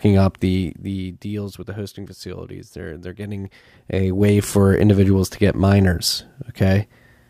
up the the deals with the hosting facilities. They're they're getting a way for individuals to get miners. Okay,